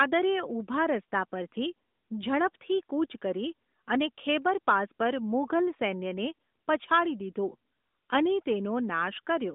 નાદરે ઊભા રસ્તા પરથી ઝડપથી કૂચ કરી અને ખૈબર પાસ પર મુઘલ સૈન્યને પછાડી દીધું અને તેનો નાશ કર્યો.